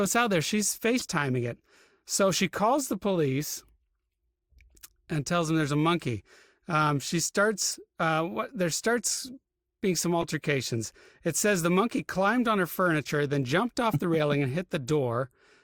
it's out there. She's FaceTiming it. So she calls the police and tells them there's a monkey. Um, she starts, uh, what, there starts being some altercations. It says the monkey climbed on her furniture, then jumped off the railing and hit the door,